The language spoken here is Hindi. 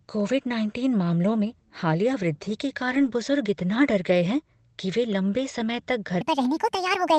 कोविड नाइनटीन मामलों में हालिया वृद्धि के कारण बुजुर्ग इतना डर गए हैं कि वे लंबे समय तक घर पर रहने को तैयार हो गए